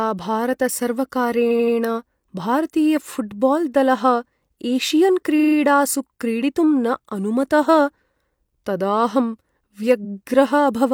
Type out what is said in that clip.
भारतसर्वकारेण भारतीयफ़ुट्बाल्दलः एशियन्क्रीडासु क्रीडितुं न अनुमतः तदाहं व्यग्रः अभवम्।